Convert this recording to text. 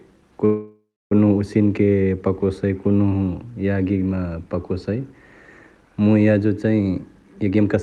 कुन्हु उसिनके पकोसई, कुन्हु यागिमा पकोसई । मुइ याजु चैं यागियामा